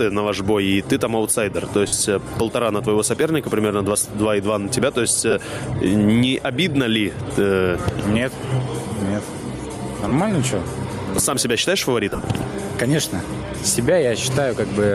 на ваш бой, и ты там аутсайдер. То есть э, полтора на твоего соперника, примерно 2,2 на тебя. То есть не обидно ли? Нет, нет. Нормально что? Сам себя считаешь фаворитом? Конечно, себя я считаю как бы...